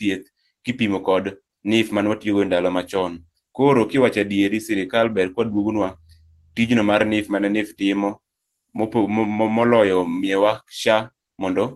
thieth, kipimo kod NHIF mane watiyogo e ndalo machon. Koro kiwachadieri, sirikal ber kadwogonwa tijno mar NHIF mane NHIF timo. Moloyo miyowa SHA mondo